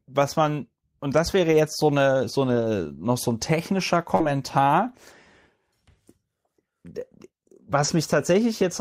was man, und das wäre jetzt so eine, so eine, noch so ein technischer Kommentar, was mich tatsächlich jetzt